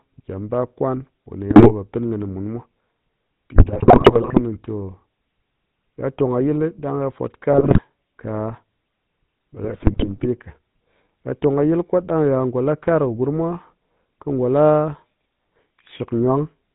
gyem bap kwan ko ne ye mwa po pin kɨni mun mwa piɗa ɓe ngha po li kɨni to, ha tong ka yil li ɗang ha fot kar ka ɓe ha sa kinpye ka, ha tong kayil kwat ɗa ha ngo la kar gurmwa kɨ ngo la shikgwang